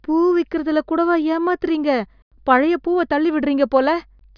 பூ விக்கிறதுல கூடவா ஏமாத்துறீங்க, பழைய பூவ தள்ளி விடுறீங்க போல.